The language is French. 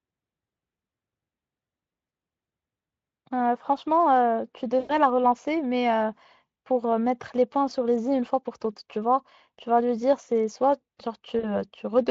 Euh, franchement, euh, tu devrais la relancer, mais euh, pour euh, mettre les points sur les i une fois pour toutes, tu vois. Tu vas lui dire, c'est soit genre, tu, euh, tu